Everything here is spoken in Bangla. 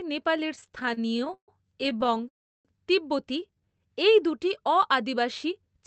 নেপালের স্থানীয় এবং তিব্বতি, এই দুটি অ আদিবাসী